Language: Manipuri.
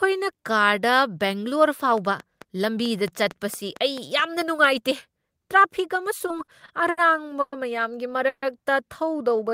ꯑꯩꯈꯣꯏꯅ ꯀꯥꯔꯗ ꯕꯦꯡꯒ꯭ꯂꯣꯔ ꯐꯥꯎꯕ ꯂꯝꯕꯤꯗ ꯆꯠꯄꯁꯤ ꯑꯩ ꯌꯥꯝꯅ ꯅꯨꯡꯉꯥꯏꯇꯦ ꯫ ꯇ꯭ꯔꯥꯐꯤꯛ ꯑꯃꯁꯨꯡ ꯑꯔꯥꯡꯕ ꯃꯌꯥꯝꯒꯤ ꯃꯔꯛꯇ ꯊꯧꯗꯧꯕꯁꯤ